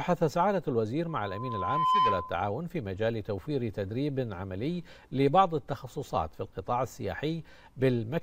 بحث سعادة الوزير مع الأمين العام سبل التعاون في مجال توفير تدريب عملي لبعض التخصصات في القطاع السياحي بالمكتب